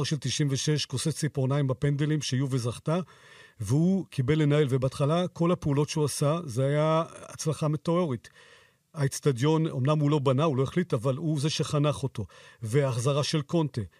של 96, כוסס ציפורניים בפנדלים שיובי זכתה. והוא קיבל לנהל, ובהתחלה כל הפעולות שהוא עשה, זה היה הצלחה מטאורית. האצטדיון, אמנם הוא לא בנה, הוא לא החליט, אבל הוא זה שחנך אותו. וההחזרה של קונטה,